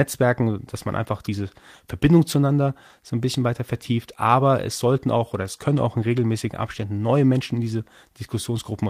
Netzwerken, dass man einfach diese Verbindung zueinander so ein bisschen weiter vertieft. Aber es sollten auch oder es können auch in regelmäßigen Abständen neue Menschen in diese Diskussionsgruppen